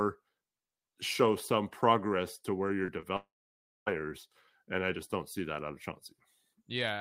show some progress to where you're developing players. And I just don't see that out of Chauncey. Yeah,